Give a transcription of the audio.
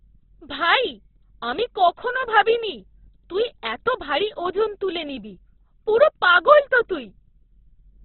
ভাই! আমি কখনও ভাবিনি তুই এত ভারী ওজন তুলে নিবি, পুরো পাগল তো তুই!!